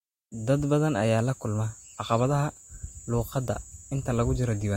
Dad badan ayaa la kulma caqabadaha luqadda inta lagu jiro